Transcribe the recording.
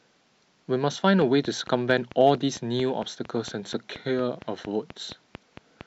we must find a way to circumvent all these new obstacles and secure our votes